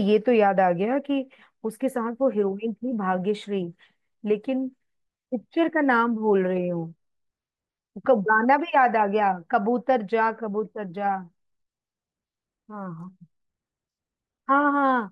ये तो याद आ गया कि उसके साथ वो हीरोइन थी भाग्यश्री लेकिन पिक्चर का नाम भूल रही हूँ कब गाना भी याद आ गया कबूतर जा कबूतर जा हाँ हाँ हाँ हाँ